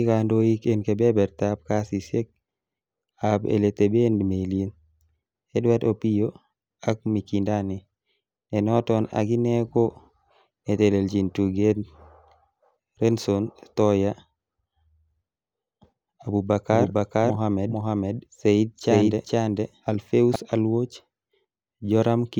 kondoik en kebebertab kasisiek ab eleteben melit, Edward Opiyo ak Mikindani, nenoton akine ko netelechin tuget Renson Thoya, Abubakar Mohammed, Said Chande, Alphaeus Aluoch, Jorum